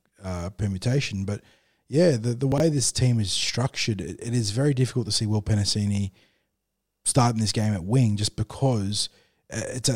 uh, permutation. But yeah, the the way this team is structured, it, it is very difficult to see Will Penisini starting this game at wing just because uh, it's at